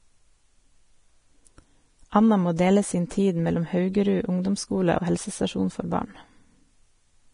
Anna må dele sin tid mellom Haugerud ungdomsskole og helsestasjonen for barn.